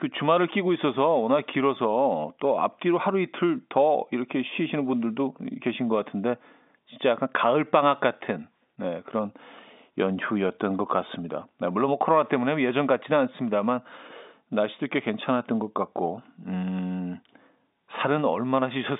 그 주말을 끼고 있어서 워낙 길어서 또 앞뒤로 하루 이틀 더 이렇게 쉬시는 분들도 계신 것 같은데 진짜 약간 가을 방학 같은 네, 그런 연휴였던 것 같습니다. 네, 물론 뭐 코로나 때문에 뭐 예전 같지는 않습니다만 날씨도 꽤 괜찮았던 것 같고 음, 살은 얼마나